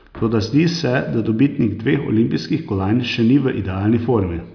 Toda zdi se, da dobitnik dveh olimpijskih kolajn še ni v idealni formi.